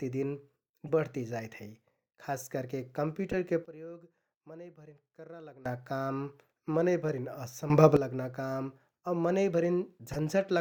प्रतिदिन बढ्ति जाइत है । खास करके कम्प्युटरके प्रयोग मनैंभरिन कररा लगना काम, मनैंभरिन असम्भब लगना काम आउ मनैंभरिन झन्झट